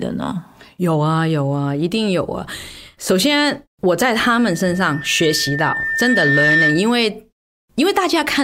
的呢？有啊，有啊，一定有啊！首先，我在他们身上学习到真的 learning，因为。因为大家看